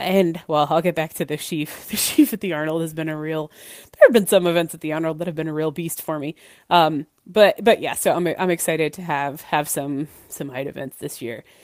and well, I'll get back to the sheaf. The sheaf at the Arnold has been a real. There have been some events at the Arnold that have been a real beast for me. Um, but but yeah, so I'm I'm excited to have have some some height events this year.